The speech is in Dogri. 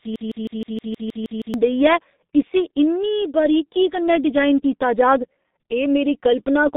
तफसीलें देइयै इस्सी इन्नी बारीकी कन्नै डिजाइन कीता जाग! एह् मेरी कल्पना